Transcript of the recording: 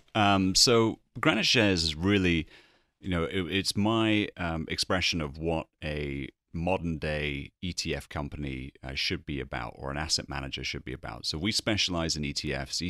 Um, so, Granite Shares is really, you know, it, it's my um, expression of what a modern day ETF company uh, should be about or an asset manager should be about. So we specialize in ETFs.